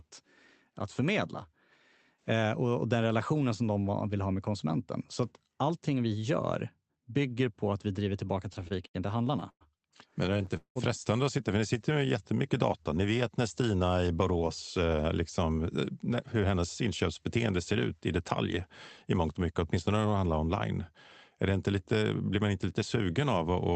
att, att förmedla. Eh, och, och, den relationen som de vill ha med konsumenten. Så att allting vi gör bygger på att vi driver tillbaka trafiken till handlarna. Men det är inte frestande att sitta, för ni sitter med jättemycket data. Ni vet när Stina i Borås, eh, liksom, eh, hur hennes inköpsbeteende ser ut i detalj i mångt och mycket, åtminstone när hon handlar online. Är det inte lite, blir man inte lite sugen av att,